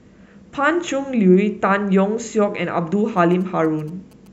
Pan Cheng Lui Tan Yeok Seong and Abdul Halim Haron